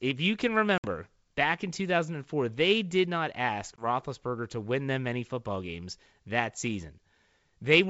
if you can remember, back in 2004, they did not ask Roethlisberger to win them many football games that season. They